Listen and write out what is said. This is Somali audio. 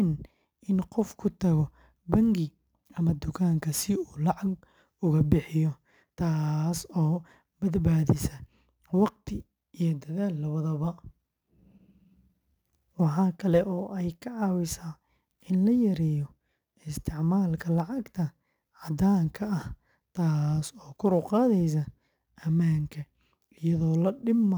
in qofku tago bangi ama dukaanka si uu lacag uga bixiyo, taasoo badbaadisa waqti iyo dadaal labadaba. Waxa kale oo ay ka caawisaa in la yareeyo isticmaalka lacagta caddaanka ah taasoo kor u qaadaysa ammaanka, iyadoo la dhimayo